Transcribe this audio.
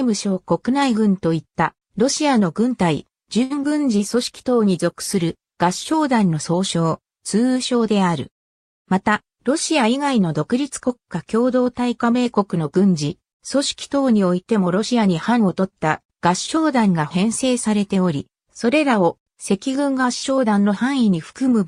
務省国内軍といった、ロシアの軍隊、準軍事組織等に属する合唱団の総称、通称である。また、ロシア以外の独立国家共同体加盟国の軍事、組織等においてもロシアに反を取った合唱団が編成されており、それらを赤軍合唱団の範囲に含む